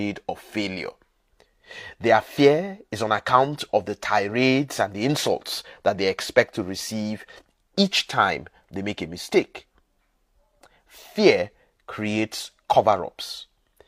of failure. Their fear is on account of the tirades and the insults that they expect to receive each time they make a mistake. Fear creates cover ups.